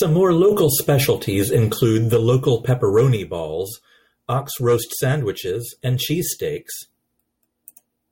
more local specialties include the local pepperoni balls, ox roast sandwiches, and cheesesteaks.